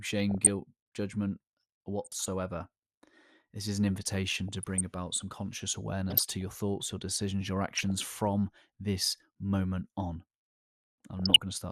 shame, guilt, judgment whatsoever. This is an invitation to bring about some conscious awareness to your thoughts, your decisions, your actions from this moment on. I'm not going to start